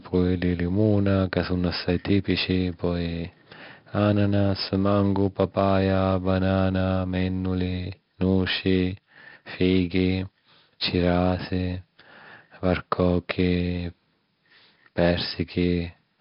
poi li limuni ca sunnu assai tìpici, poi: ananas, mangu, papaia, banana, mènnuli, nuci, fichi, cirasa, varcochi, pèrsichi...